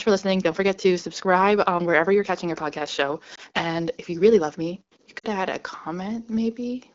for listening. Don't forget to subscribe on wherever you're catching your podcast show. And if you really love me, you could add a comment maybe.